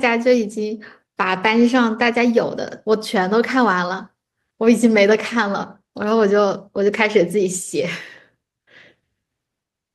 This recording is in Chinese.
家就已经把班上大家有的我全都看完了，我已经没得看了，然后我就我就开始自己写